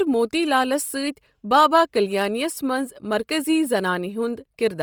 موتی لالس سۭتۍ بابا كلیانی یس منٛز مركزی زنانہِ ہنٛد كِردار